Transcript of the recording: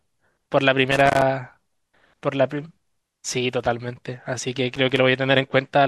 por la primera, por la prim- Sí, totalmente. Así que creo que lo voy a tener en cuenta a